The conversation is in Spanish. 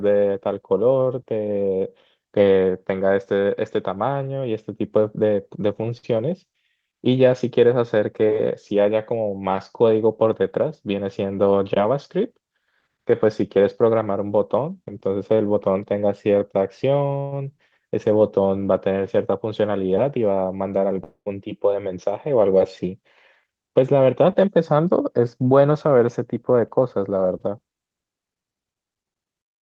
de tal color, que, que tenga este, este tamaño y este tipo de, de- de funciones. Y ya si quieres hacer que si haya como más código por detrás, viene siendo JavaScript, que pues si quieres programar un botón, entonces el botón tenga cierta acción, ese botón va a tener cierta funcionalidad y va a mandar algún tipo de mensaje o algo así. Pues la verdad, empezando, es bueno saber ese tipo de cosas, la verdad.